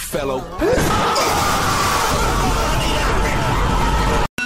fellow.